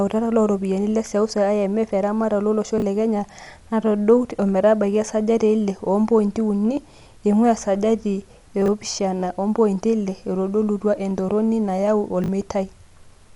ilautaka looropiani le seuse (IMF) eramatare olosho le Kenya natoduo ometabaiki esajati eile ompointi unii inguaa esajati eopishana opointi ile, eitodoluo etoroni nayaua olmeitai.